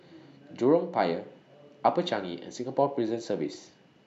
Jurong Pier Upper Changi and Singapore Prison Service